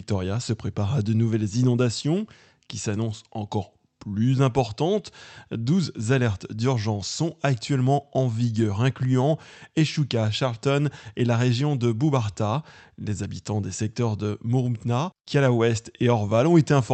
Victoria se préparent à de nouvelles inondations qui s'annoncent encore plus importante, 12 alertes d'urgence sont actuellement en vigueur, incluant Echuca, Charlton et la région de Boubarta. Les habitants des secteurs de Murumtna, Kiala et Orval ont été informés